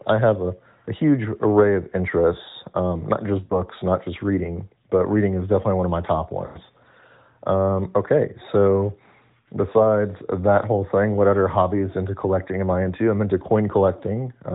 I have a, a, huge array of interests, um, not just books, not just reading, but reading is definitely one of my top ones. Um, okay, so besides that whole thing, what other hobbies into collecting am I into? I'm into coin collecting. I'm